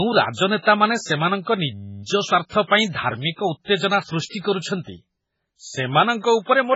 ରାଜନେତାମାନେ ସେମାନଙ୍କ ନିଜ ସ୍ୱାର୍ଥ ପାଇଁ ଧାର୍ମିକ ଉତ୍ତେଜନା ସୃଷ୍ଟି କରୁଛନ୍ତି, ସେମାନଙ୍କ ଉପରେ